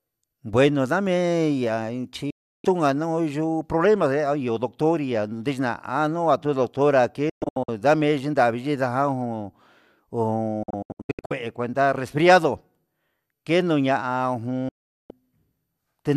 Ngueno ndame anchia tunga nuu yuu problema de ayo'o doctoria, uun ndixna ano'o doctora kenuu ndame chin davii nina han ho o on cuneta resfriado kenuu ujun